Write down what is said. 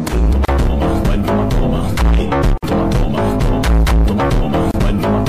me!